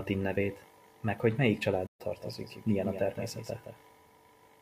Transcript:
latin nevét, meg hogy melyik családba tartozik, milyen a természete.